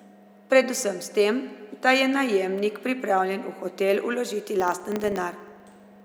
Predvsem s tem, da je najemnik pripravljen v hotel vložiti lasten denar.